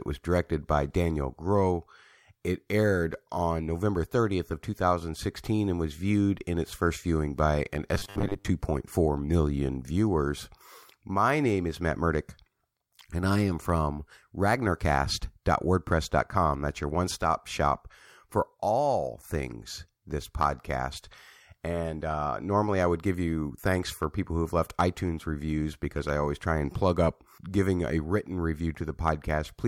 It was directed by Daniel Grou. It aired on November 30th of 2016 and was viewed in its first viewing by an estimated 2.4 million viewers. My name is Matt Murdock, and I am from ragnarcast.wordpress.com. That's your one-stop shop for all things this podcast. And uh, normally I would give you thanks for people who have left iTunes reviews because I always try and plug up giving a written review to the podcast. Please